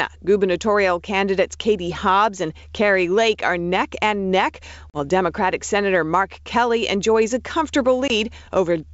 gubernatorial candidates Katie Hobbs and Kari Lake are neck and neck, while Democratic Senator Mark Kelly enjoys a comfortable lead over